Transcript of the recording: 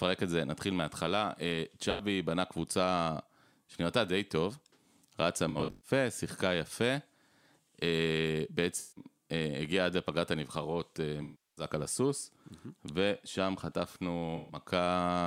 לפרק את זה, נתחיל מההתחלה. אה, צ'אבי בנה קבוצה שנראתה די טוב, רצה מאוד יפה, שיחקה יפה. אה, בעצם הגיע עד לפגרת הנבחרות חזק על הסוס, ושם חטפנו מכה